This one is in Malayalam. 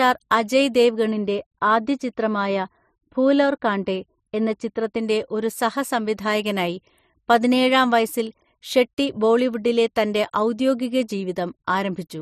അജയ് ദേവ്ഗണിന്‍റെ ആദ്യചിത്രമായ ഫൂൽ ഔർ കാൺടേ എന്ന ചിത്രത്തിൻ്റെ ഒരു സഹസംവിധായകനായി, പതിനേഴാം വയസ്സിൽ ഷെട്ടി ബോളിവുഡിലെ തന്‍റെ ഔദ്യോഗിക ജീവിതം ആരംഭിച്ചു.